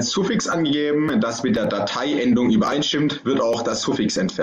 Suffix angegeben, das mit der Dateiendung übereinstimmt, wird auch das Suffix entfernt.